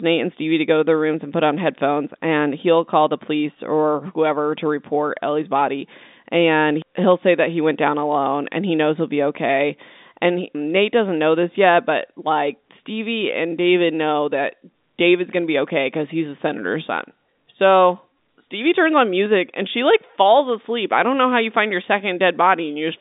Nate and Stevie to go to their rooms and put on headphones and he'll call the police or whoever to report Ellie's body. And he'll say that he went down alone and he knows he'll be okay. And he, Nate doesn't know this yet, but like Stevie and David know that David's going to be okay because he's a senator's son. So Stevie turns on music and she like falls asleep. I don't know how you find your second dead body and you just